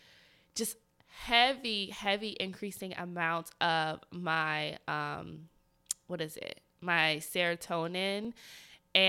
just heavy, heavy increasing amount of my, um, what is it? My serotonin. And